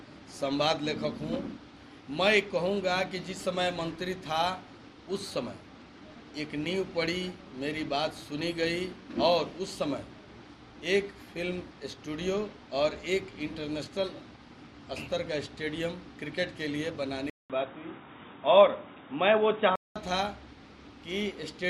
संवाद लेखक हूँ मैं कहूँगा कि जिस समय मंत्री था उस समय एक नींव पड़ी मेरी बात सुनी गई और उस समय एक फिल्म स्टूडियो और एक इंटरनेशनल स्तर का स्टेडियम क्रिकेट के लिए बनाने की बात हुई और मैं वो चाहता था कि